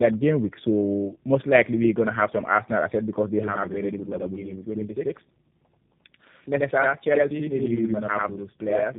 that game week. So most likely we're gonna have some Arsenal asset because they have a very good double game week 26. Leicester, Chelsea, maybe we'll not have those players